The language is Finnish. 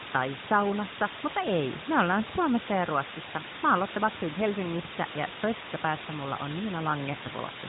tai saunassa, mutta ei. Me ollaan Suomessa ja Ruotsissa. Mä oon Lotte Backlund Helsingissä ja toisessa päässä mulla on Miina Lange Ruotsissa.